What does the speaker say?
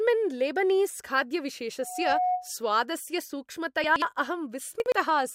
अस्मिन् लेबनीस् खाद्यविशेषस्य स्वादस्य सूक्ष्मतया अहं विस्मितः अस्मि।